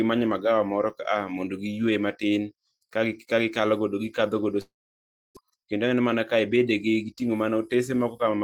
gimanyo magawa moro ka a, mondo giywee matin, kagik kagikalo godo gikadho godo Kendo aneno mana ka e bedegi giting'o mana otese moko ka